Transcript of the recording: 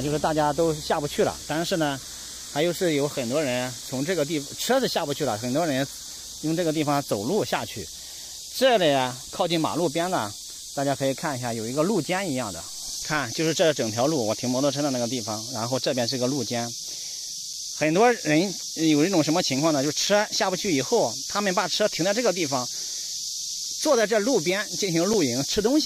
就是大家都下不去了。但是呢，还有是有很多人从这个地车子下不去了，很多人用这个地方走路下去。这里靠近马路边呢，大家可以看一下，有一个路肩一样的。看，就是这整条路，我停摩托车的那个地方。然后这边是个路肩，很多人有一种什么情况呢？就是车下不去以后，他们把车停在这个地方，坐在这路边进行露营、吃东